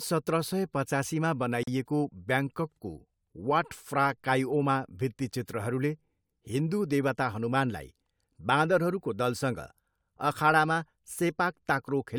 सत्र सय पचासीमा बनाइएको ब्याङ्ककको वाट फ्रा काइओमा भित्तिचित्रहरूले हिन्दू देवता हनुमानलाई बाँदरहरूको दलसँग अखाडामा सेपाक ताक्रो